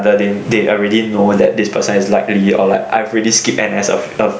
other they already know that this person has likely or like i've already skip n_s a a